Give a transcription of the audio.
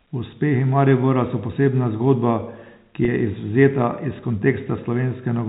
Uspehi Maribora so posebna zgodba, ki je izvzeta iz konteksta slovenske